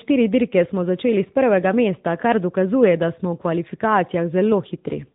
štiri dirke smo začeli s prvega mesta, kar dokazuje, da smo v kvalifikacijah zelo hitri.